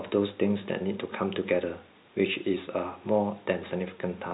of those things that need to come together which is a more than significant